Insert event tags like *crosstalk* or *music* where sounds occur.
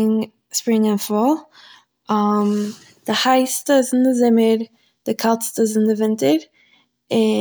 ספרינג אנד פאלל, *hesitation* די הייסטע איז אין די זומער, די קאלטסטע איז אין דער ווינטער,